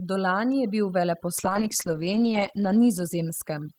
Do lani je bil veleposlanik Slovenije na Nizozemskem.